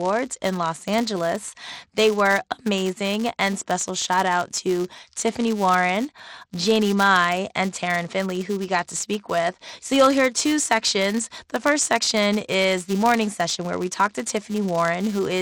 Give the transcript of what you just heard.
Awards in Los Angeles. They were amazing and special shout out to Tiffany Warren, Jeannie Mai, and Taryn Finley, who we got to speak with. So you'll hear two sections. The first section is the morning session where we talked to Tiffany Warren, who is